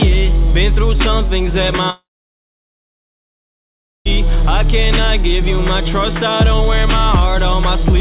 it. Been through some things that my see. I cannot give you my trust, I don't wear my heart on my sleeve.